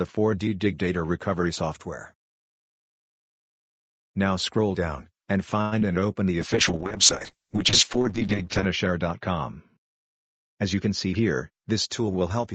the 4DDiG Data Recovery software. Now scroll down, and find and open the official website, which is 4ddig.tenorshare.com. As you can see here, this tool will help